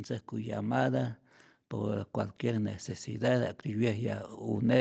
ntzäjku llamada por cualquier necesida, ja'ku wyejyaju une'i